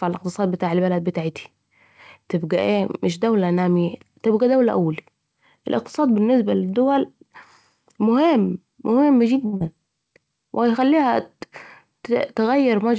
الاقتصاد بتاع البلد بتاعتها ، تبقي ايه مش دوله ناميه تبقي دوله أولي ، الاقتصاد بالنسبة للدول مهم، مهم جدآ ، و هتخليها تغير